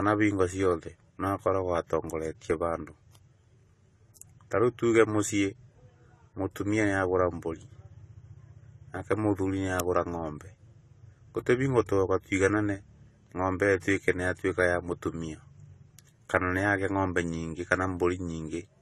kana bingo ciothe nĩwe akoragwo atongoretie bandũ. Tarĩu tuge mũciĩ mũtumia nĩ agura mbũri nake mũthuri nĩ agura ng'ombe gũbatiĩ gũtoba tũiganane ng'ombe ĩyo ĩtuĩke nĩ yatuĩka ya mũtumia kana nĩ yagĩa ng'ombe nyingĩ kana mbũri nyingĩ